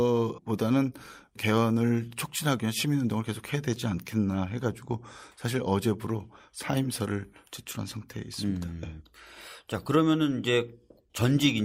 것보다는 개헌을 촉진하기 위한 시민운동을 계속 해야 되지 않겠나 해가지고 사실 어제부로 사임서를 제출한 상태에 있습니다. 음. 자 그러면은 이제 전직 이제